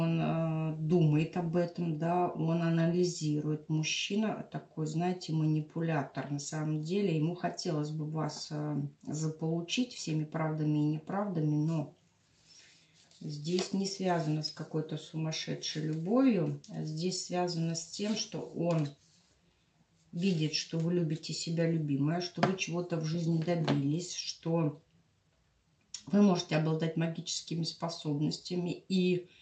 он э, думает об этом, да, он анализирует. Мужчина такой, знаете, манипулятор. На самом деле ему хотелось бы вас э, заполучить всеми правдами и неправдами, но здесь не связано с какой-то сумасшедшей любовью, здесь связано с тем, что он видит, что вы любите себя любимое, что вы чего-то в жизни добились, что вы можете обладать магическими способностями и